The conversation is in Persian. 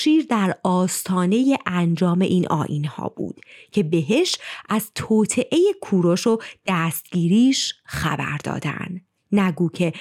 در آستانه انجام این آین ها بود که بهش از توطعه کوروش و دستگیریش خبر دادن نگو که